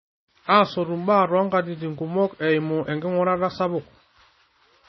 Aaasotu mbaa tonkatitin kumok eimu enking; urata sapuk